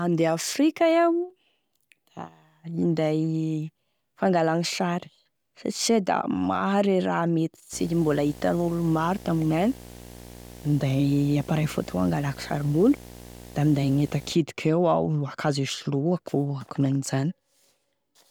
Handeha Afrika iaho, minday fangalagny sary satria da maro e raha mety tsy mbola hitan'olo maro tamignagny, minday appareil photo angalagny sarin'olo da minday enta kidiko eo aho, ankazo hisoloako, akonan'izany,